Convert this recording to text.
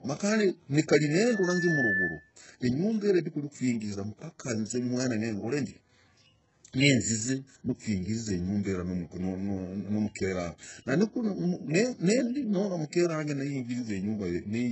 makandi kari nindura nzyi mruguru inyumbira iridiku inyumbira numkerange na ni nindi umkerange nitingiriza